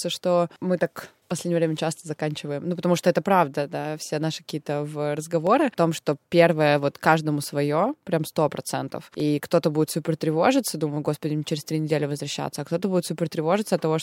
что мы так в последнее время часто заканчиваем. Ну, потому что это правда, да, все наши какие-то разговоры о том, что первое вот каждому свое, прям сто процентов. И кто-то будет супер тревожиться, думаю, господи, мне через три недели возвращаться, а кто-то будет супер тревожиться от того,